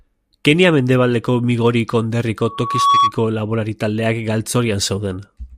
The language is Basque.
Kenya mendebaldeko Migori konderriko tokiz tokiko laborari taldeak galtzorian zeuden.